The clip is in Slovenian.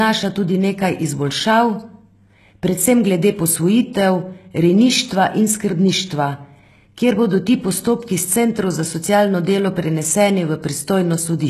prinaša tudi nekaj izboljšav, predvsem glede posvojitev, rejništva in skrbništva, kjer bodo ti postopki s centrov za socialno delo preneseni v pristojnost